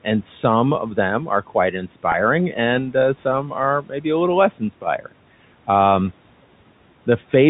And some of them are quite inspiring, and uh, some are maybe a little less inspiring. Um, the fate